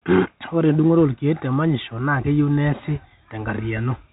ore endung'oto olkeek temanyisho naa keyieu neesi kenkariyiano